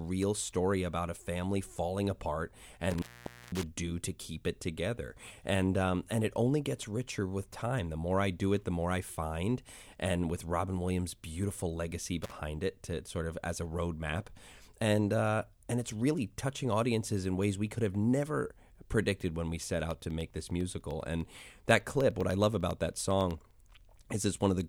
real story about a family falling apart and would do to keep it together. And um, and it only gets richer with time. The more I do it, the more I find. And with Robin Williams' beautiful legacy behind it to sort of as a roadmap. And uh, and it's really touching audiences in ways we could have never predicted when we set out to make this musical. And that clip, what I love about that song is it's one of the